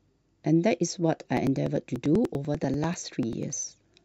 and that is what I endeavoured to do over the last three years